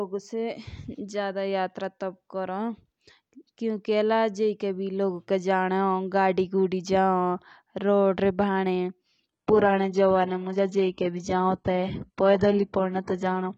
लोग जादा यात्रा टीबी कोरोन इला सब जगे गाड़ी जौन टीबी कोरोन इला के लोग जादा यात्रा। एला एसो रो होए कि कोइके भी जानो होलो गड़िया लेई जाओं या जे कोइके गाड़ी ना जाओं तो से तेइके